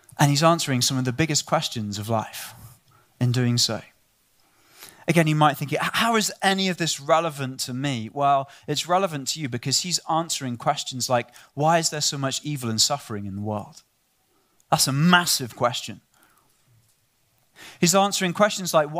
And he's answering some of the biggest questions of life in doing so. Again, you might think, how is any of this relevant to me? Well, it's relevant to you because he's answering questions like, why is there so much evil and suffering in the world? That's a massive question. He's answering questions like